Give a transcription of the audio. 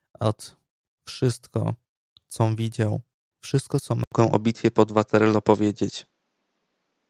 "Ot, wszystko, com widział, wszystko co mogę o bitwie pod Waterloo powiedzieć."